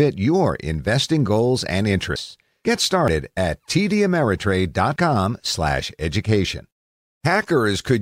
fit your investing goals and interests. Get started at tdameritrade.com/education. Hackers could